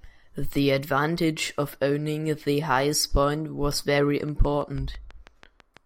The advantage of owning the highest point was very important.